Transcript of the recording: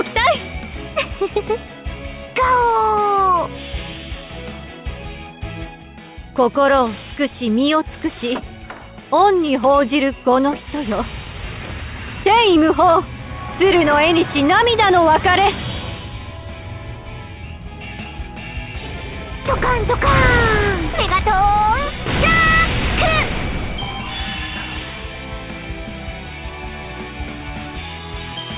期待ガオ心を尽くし身を尽くし恩に報じるこの人よ天意無法鶴の絵にし涙の別れドカンドカンメガトーンザック